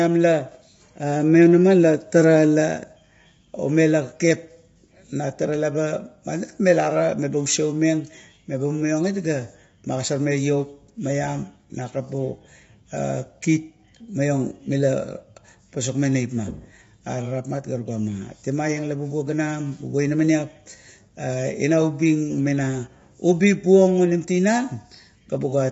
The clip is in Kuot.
la maionama na tara la omela kekep, na tara la ba, me lara mela ga useu meng, beba mumaiongit ga magosormeng loup, maiam na kap bo kit maiong mila pasokmeng neipma. Are rapmat ga tuguma temaieng la bubo ganam bubo ianamaniap ina ubing mena ubi bong onim tinan, ga buga